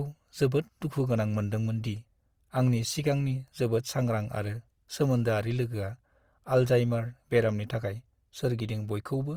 जोबोद दुखुगोनां मोनदोंमोन दि आंनि सिगांनि जोबोद सांग्रां आरो सोमोन्दोआरि लोगोआ आल्जाइमार बेरामनि थाखाय सोरगिदिं बयखौबो